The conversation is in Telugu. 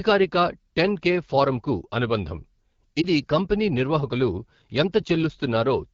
అధికారిక టెన్ కె ఫారంకు అనుబంధం, ఇది కంపెనీ నిర్వాహకులు ఎంత చెల్లిస్తున్నారో